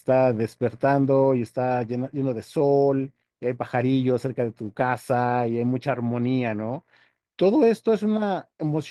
está despertando y está llena- lleno de sol, y hay pajarillos cerca de tu casa y hay mucha armonía, ¿no? Todo esto es una emoción